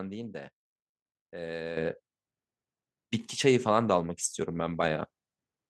değil de eee, bitki çayı falan da almak istiyorum ben bayağı.